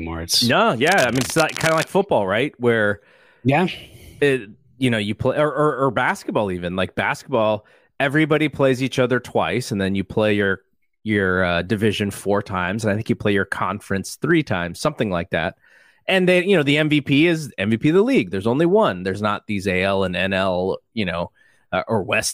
anymore. It's no, yeah. I mean, it's like, kind of like football, right? Where yeah, it, you know, you play or, or, or basketball even like basketball. Everybody plays each other twice, and then you play your your uh, division four times, and I think you play your conference three times, something like that and they you know the MVP is MVP of the league. There's only one. There's not these AL and NL, you know, uh, or West